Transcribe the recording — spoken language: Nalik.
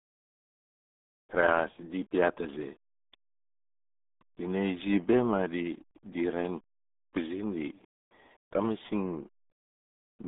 rexaas di ipiyaat a ze. Dina izi be ma di- di non pizin ndi ka masing